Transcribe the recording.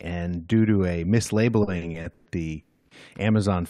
and due to a mislabeling at the Amazon